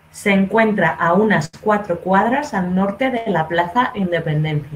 Se encuentra a unas cuatro cuadras al norte de la Plaza Independencia.